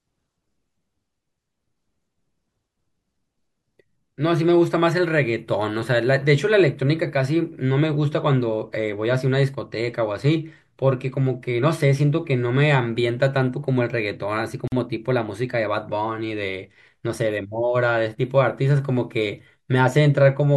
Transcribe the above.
No, sí me gusta más el reggaetón, o sea, la- de hecho la electrónica casi no me gusta cuando eh, voy hacia una discoteca o así, porque como que, no sé, siento que no me ambienta tanto como el reggaetón, así como tipo la música de Bad Bunny, de, no sé, de Mora, de ese tipo de artistas, como que me hace entrar como